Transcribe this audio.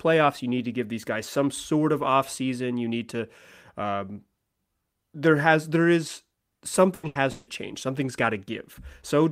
playoffs. You need to give these guys some sort of off season. You need to, um, there has, there is, something has change. Something's got to give. So